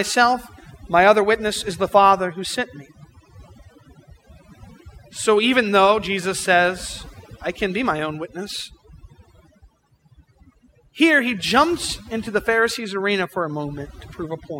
myself. My other witness is the Father who sent me. So even though Jesus says, I can be my own witness, here he jumps into the Pharisees' arena for a moment to prove a point.